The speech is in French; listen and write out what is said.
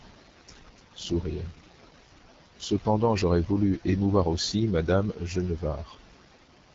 ! (Sourires.) Cependant, j’aurais voulu émouvoir aussi Madame Genevard.